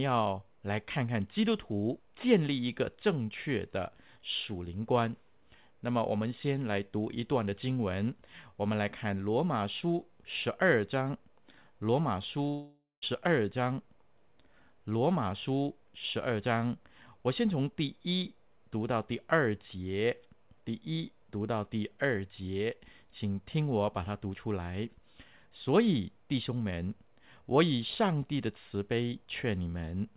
要来看看基督徒建立一个正确的属灵观。那么我们先来读一段的经文，我们来看《罗马书》十二章，《罗马书十二章，《罗马书》十二章。我先从第一读到第二节，第一。读到第二节，请听我把它读出来。所以，弟兄们，我以上帝的慈悲劝你们，